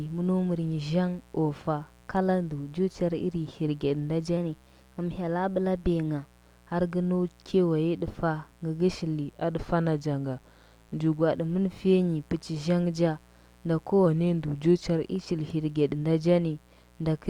mɚno mɚrnyi zheng ofa, kalanda ji chari irin hwgyoɗi nda jani hyela bɚlabengh har ka nau kewaye ɗɚ ta ngɚ ga shili aɗɚ fa nachanga. Naja gwaɗi mɚn fenyi pichi zang ja nda kowendu jo char iri hirgeɗi nda cha ni nol